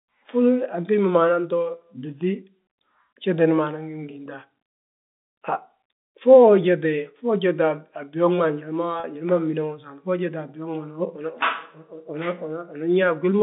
Búri antimbi ma nan to blúŧi, bjeteni ma anan gí bgíta. Ha, fo ujete, fo ujeta a byooŋ ma njali ma mmida wi saanta, fo ujeta a byooŋ ma, unan ñaa gwili